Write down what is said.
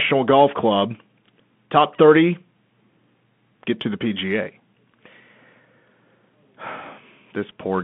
National Golf Club, top 30, get to the PGA. This poor